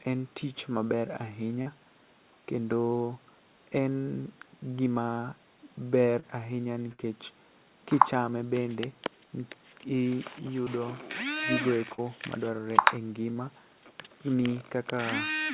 en tich maber ahinya kendo en gimaber ahinya nkech kichame bende iyudo gigo eko madwarore e ngimani kaka